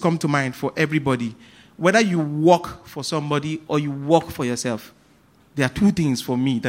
come to mind for everybody whether you work for somebody or you work for yourself. There are two things for me that